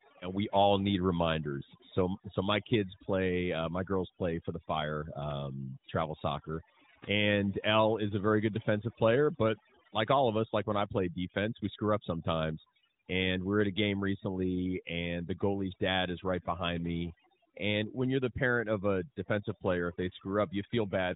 and we all need reminders. So, so my kids play, uh, my girls play for the Fire, um, travel soccer, and L is a very good defensive player. But like all of us, like when I play defense, we screw up sometimes. And we are at a game recently, and the goalie's dad is right behind me. And when you're the parent of a defensive player, if they screw up, you feel bad